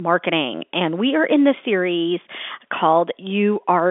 marketing, and we are in the series called You Are